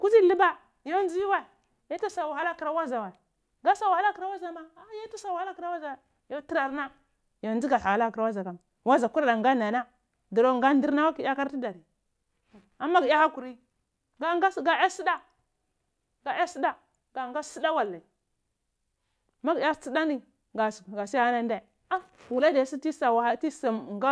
truɗzi ki luba kudzo ki ngirna yatu sa wahala ato hura wazarma aasa wahala ata teuro waza wama ah ah yata sa wahala ata teura wazo wama ah ah yata su wahala ata kurao waza wai yo toror na no ndigir waza hurodah ngha nana dora ngardhi yo aruka yu hi ka tudar ah ma maguya hakuri gun ga ga yu suda ga ya soda nga ga sudai wahahi magu ya sudai ni gon siyakur ala ndhe wula diya suti sa wahala tis u